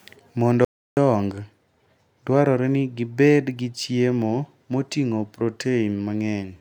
Mondo gidong, dwarore ni gibed gi chiemo moting'o protein mang'eny.